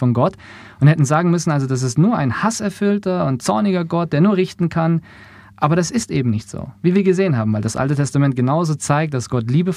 von Gott und hätten sagen müssen, also das ist nur ein hasserfüllter und zorniger Gott, der nur richten kann. Aber das ist eben nicht so, wie wir gesehen haben, weil das Alte Testament genauso zeigt, dass Gott liebevoll